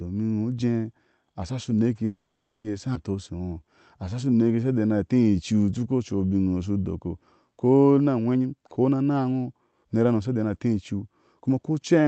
domin i ŋgoh ujee asho unke eye asha atɔi egoh asha sho uneke eye asha iya atei ichiuu ocho ubig ushu udokoh. ko na ngwe nyim ko na anaa e ngoh, unerano sa dena tei i ichiu kuma ko u chee